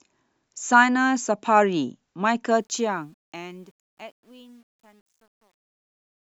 Zainal Sapari Michael Chiang and Edwin Tessensohn